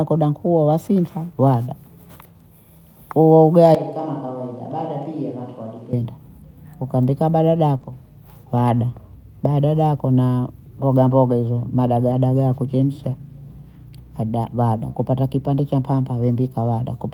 dako dankuwa wasinta wada, ko huo ugayi kama kawaida, bada pia watu wadipenda, ukandika bada dako wada, bada dako naa mboga mboga hizo na dagaa dagaa kuchemsha waada wada, kupata kipande cha mpampa wempika wada, kupata